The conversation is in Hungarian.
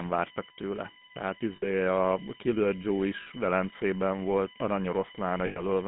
nem vártak tőle. Tehát izé a Killer Joe is Velencében volt aranyoroszlánra jelölve,